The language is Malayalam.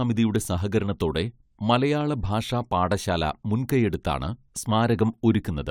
സഹകരണത്തോടെ മലയാളഭാഷാപാഠശാല മുൻകൈയെടുത്താണ് സ്മാരകം ഒരുക്കുന്നത്